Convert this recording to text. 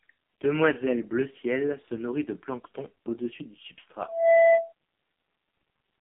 Demoiselle bleu-ciel se nourrit de plancton au-dessus du substrat.